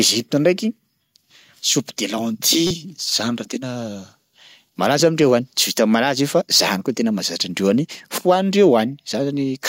Ejipta ndraiky soupe de lentille zany raha tena malaza amindreo any, tsy vitan'ny malaza io fa zany koa tena mahazatra andreo any fohanindreo any, zany zany